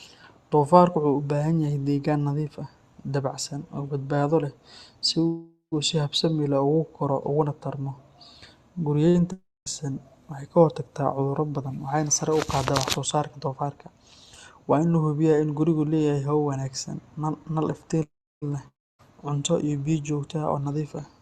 Dofarku wuxuu u baahan yahay deegaan nadiif ah, dabacsan, oo badbaado leh si uu si habsami leh ugu koro uguna tarmo. Guryeynta wanaagsan waxay ka hortagtaa cudurro badan waxayna sare u qaaddaa wax-soosaarka dofarka. Waa in la hubiyaa in gurigu leeyahay hawo wanaagsan, nal iftiin leh, cunto iyo biyo joogto ah oo nadiif ah,